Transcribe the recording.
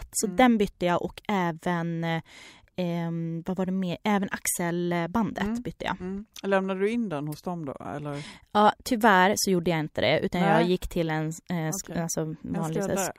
lätt. Så mm. den bytte jag och även eh, eh, vad var det mer, även axelbandet mm. bytte jag. Mm. Lämnade du in den hos dem då? Eller? Ja, tyvärr så gjorde jag inte det utan Nej. jag gick till en, eh, okay. alltså, vanlig, en